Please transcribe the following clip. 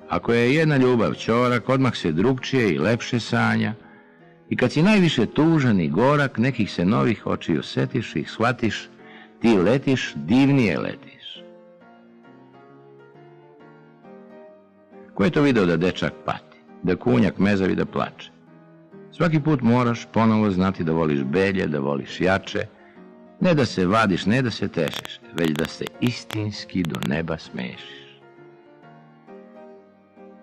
Ako je jedna ljubav čorak, odmah se drugčije i lepše sanja. I kad si najviše tužan i gorak, nekih se novih očiju setiš, ih shvatiš, ti letiš, divnije letiš. Ko je to video da dečak pati, da kunjak mezavi da plače? Svaki put moraš ponovo znati da voliš belje, da voliš jače, ne da se vadiš, ne da se tešeš, već da se istinski do neba smešiš.